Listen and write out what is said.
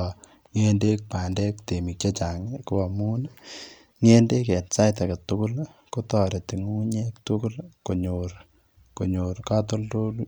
ng'endek bamdek temik chechang ko amun ng'endek en sait agetugul kotoreti ngungunyek konyor